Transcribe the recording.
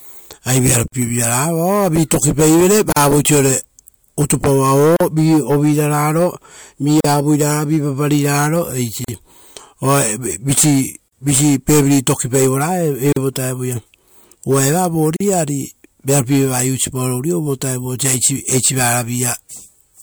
ari vearopie viraraga. Vao oa vi tokipaivere vavoisore utupaua, o vii ovirararo, vii avuirararo, vi papari irararo eisi. Oa visii family aoo tokipai vora evo vitaia. Uva eva voria ari, vearopie vira va use vokapie paoro uriou vo vutao osa eisi varaviaa.